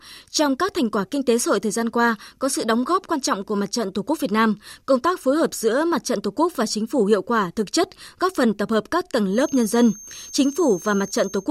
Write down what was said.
trong các thành quả kinh tế xã hội thời gian qua có sự đóng góp quan trọng của Mặt trận Tổ quốc Việt Nam, công tác phối hợp giữa Mặt trận Tổ quốc và chính phủ hiệu quả thực chất, góp phần tập hợp các tầng lớp nhân dân. Chính phủ và Mặt trận Tổ